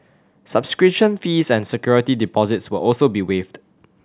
subscription fees and security deposits will also be waived